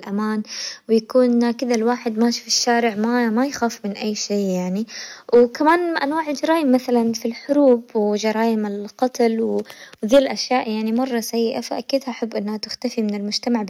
الامان، ويكون كذا الواحد ماشي في الشارع ما-ما يخاف من اي شي يعني وكمان انواع الجرايم مثلا في الحروب وجرايم القتل وذي الاشياء يعني مرة سيئة، فاكيد هحب انها تختفي من المجتمع